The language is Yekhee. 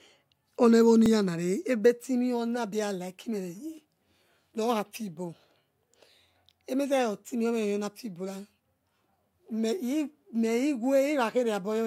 nevo nefenaro ebeti mewo niya like mereye loha afibo omase hutimewo reyona afibo la moli khuo hikhakhe liaboya